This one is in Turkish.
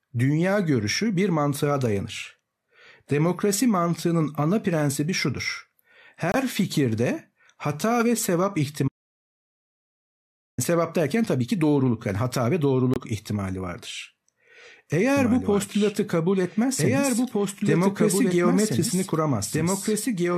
dünya görüşü bir mantığa dayanır. Demokrasi mantığının ana prensibi şudur. Her fikirde hata ve sevap ihtimali sevap derken tabii ki doğruluk, yani hata ve doğruluk ihtimali vardır. Eğer bu postülatı kabul etmezseniz demokrasi geometrisini kuramazsınız.